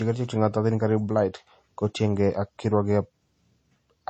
kerichek che ng'atootin kariib blight kotiengei ak kirwogetap